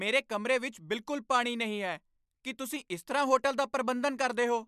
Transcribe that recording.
ਮੇਰੇ ਕਮਰੇ ਵਿੱਚ ਬਿਲਕੁੱਲ ਪਾਣੀ ਨਹੀਂ ਹੈ! ਕੀ ਤੁਸੀਂ ਇਸ ਤਰ੍ਹਾਂ ਹੋਟਲ ਦਾ ਪ੍ਰਬੰਧਨ ਕਰਦੇ ਹੋ?